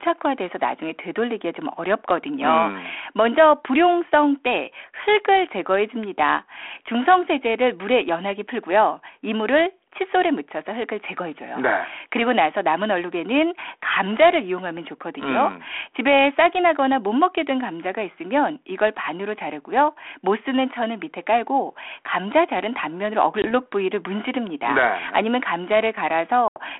고착화돼서 나중에 되돌리기가 좀 어렵거든요. 있어 음. 먼저 불용성 때 흙을 제거해 줍니다. 중성세제를 물에 연하게 풀고요. 이물을 칫솔에 묻혀서 흙을 제거해줘요. 네. 그리고 나서 남은 얼룩에는 감자를 이용하면 좋거든요. 음. 집에 싹이 나거나 못 먹게 된 감자가 있으면 이걸 반으로 자르고요. 못 쓰는 천은 밑에 깔고 감자 자른 단면으로 얼룩 부위를 문지릅니다. 네. 아니면 감자를 갈아서